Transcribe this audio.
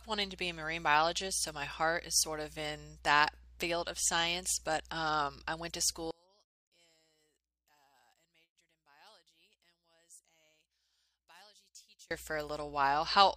wanting to be a marine biologist, so my heart is sort of in that field of science, but um, I went to school in, uh, and majored in biology and was a biology teacher for a little while. How